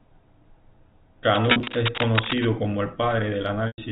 Knuth es conocido como el "padre del análisis